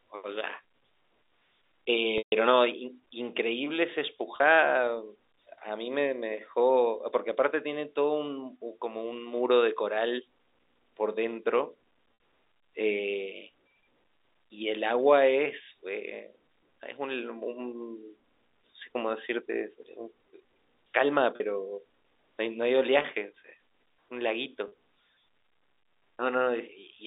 o ya. Eh, pero no, in- increíble esa espujá. A mí me, me dejó, porque aparte tiene todo un, como un muro de coral por dentro, eh, y el agua es, eh, es un, un- no sé cómo decirte, es un- calma, pero no hay, no hay oleaje, o sea, un laguito. No, no, no, y, y